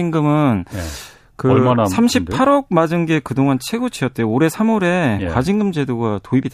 과징금은 네. 그 38억 맞은 게 그동안 최고치였대요. 올해 3월에 예. 과징금 제도가 도입이